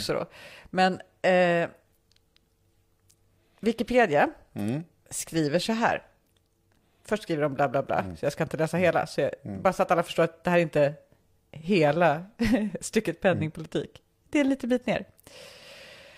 också mm. då. Men eh, Wikipedia mm. skriver så här. Först skriver de bla bla bla, mm. så jag ska inte läsa hela. Så jag, mm. Bara så att alla förstår att det här är inte hela stycket mm. penningpolitik. Det är en liten bit ner.